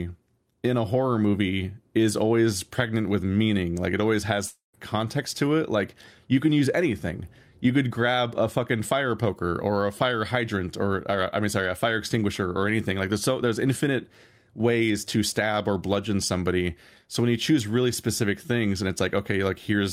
in a horror movie is always pregnant with meaning. Like it always has context to it. Like you can use anything. You could grab a fucking fire poker or a fire hydrant or, or I mean sorry, a fire extinguisher or anything. Like there's so there's infinite ways to stab or bludgeon somebody. So when you choose really specific things and it's like, okay, like here's